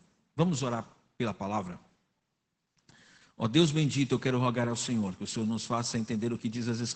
Vamos orar pela palavra? Ó Deus bendito, eu quero rogar ao Senhor que o Senhor nos faça entender o que diz as